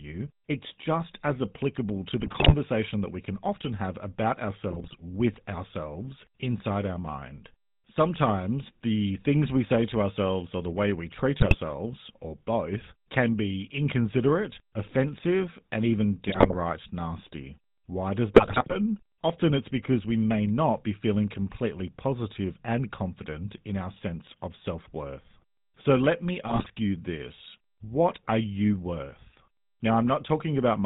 you, it's just as applicable to the conversation that we can often have about ourselves with ourselves inside our mind. Sometimes the things we say to ourselves or the way we treat ourselves, or both, can be inconsiderate, offensive, and even downright nasty. Why does that happen? Often it's because we may not be feeling completely positive and confident in our sense of self worth. So let me ask you this What are you worth? Now, I'm not talking about